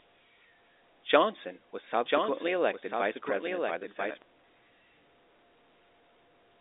Johnson was subsequently elected Vice President by the Senate.